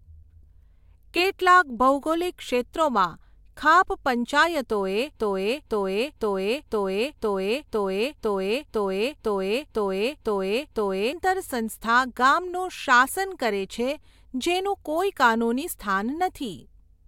કેટલાક ભૌગોલિક ક્ષેત્રોમાં ખાપ પંચાયતોએ સમાંતર સંસ્થા ગામનું શાસન કરે છે, જેનું કોઈ કાનૂની સ્થાન નથી.